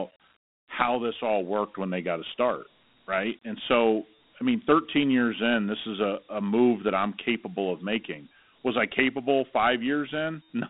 how this all worked when they got to start, right? And so I mean, 13 years in, this is a, a move that I'm capable of making. Was I capable five years in?